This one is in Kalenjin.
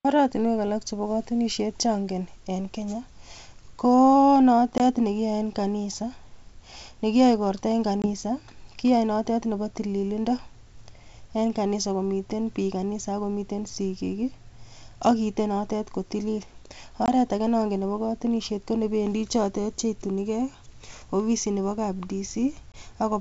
Oratinwek alak chebo kotunisiet cheongeen en kenyaa, ko notet nekiyooe en kanisa. Nekiyoe igortoo en kanisa kiyooe note nebo tililindoo, en kanisa komiten biik kanisa ak komiten sigiik ak kite noteet kotilil. Oretage nongeen nebo kotunisiet konekibendii chotet cheitunigee ofisi nebo kap Dc,much